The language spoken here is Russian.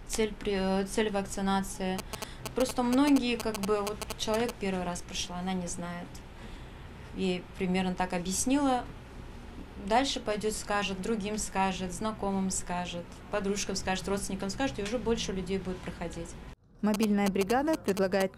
цель, цель вакцинации. Просто многие, как бы, вот человек первый раз пришла, она не знает. Ей примерно так объяснила, дальше пойдет, скажет, другим скажет, знакомым скажет, подружкам скажет, родственникам скажет, и уже больше людей будет проходить. Мобильная бригада предлагает